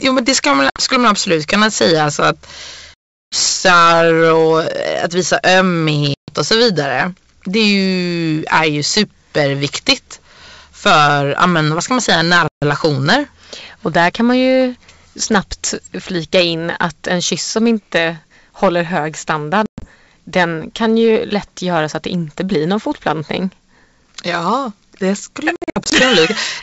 jo, men det ska man, skulle man absolut kunna säga. Alltså att kyssar och eh, att visa ömhet och så vidare. Det är ju, är ju superviktigt för, amen, vad ska man säga, nära relationer. Och där kan man ju snabbt flika in att en kyss som inte håller hög standard den kan ju lätt göra så att det inte blir någon fortplantning. Ja. Det skulle man ju absolut